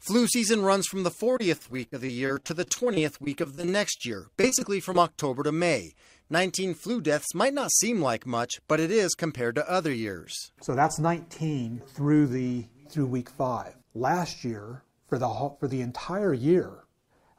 Flu season runs from the 40th week of the year to the 20th week of the next year, basically from October to May. 19 flu deaths might not seem like much, but it is compared to other years. So that's 19 through the through week 5. Last year, for the whole, for the entire year,